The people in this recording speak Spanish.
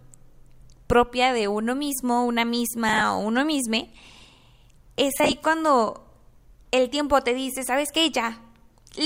propia de uno mismo, una misma o uno mismo, es ahí cuando el tiempo te dice, ¿sabes qué? Ya,